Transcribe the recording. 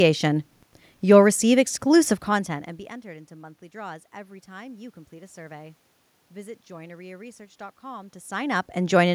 association. You'll receive exclusive content and be entered into monthly draws every time you complete a survey. Visit joinariaresearch.com to sign up and join an